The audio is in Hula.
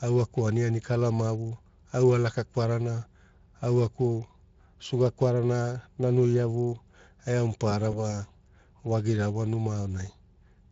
au eku aniani kala mavu, au alaka kulurana, au eku suga kwarana nanu iavu eau maparana wa wagira wa numa aonai